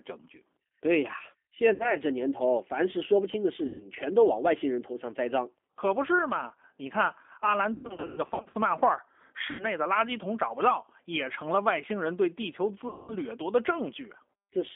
证据。对呀。现这年头，凡是说不清的事全都往外星人头上栽赃，可不是嘛？你看阿兰邓的那个讽刺漫画，室内的垃圾桶找不到，也成了外星人对地球资掠夺的证据。这四